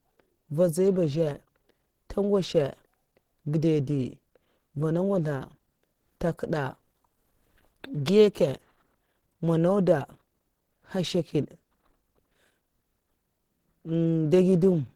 nvaidzai ba zhe, ntegwasha, gidedi, vanagwotha, ntekeda, ngiyeka, manaouda, hashekad, ndagidem.